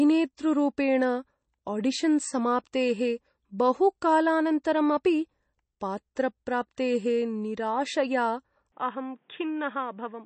अभिनेतृरूपेण, audition समाप्तेः बहुकालानन्तरम् अपि पात्रप्राप्तेः निराशया अहं खिन्नः अभवम्।